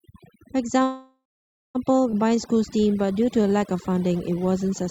for example combined schools team but due to a lack of funding it wasn't